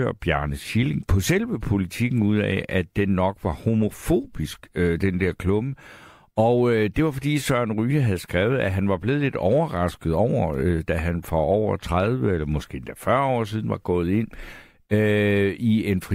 Bjarne Schilling på selve politikken ud af, at den nok var homofobisk, øh, den der klumme. Og øh, det var fordi Søren Ryge havde skrevet, at han var blevet lidt overrasket over, øh, da han for over 30 eller måske endda 40 år siden var gået ind øh, i en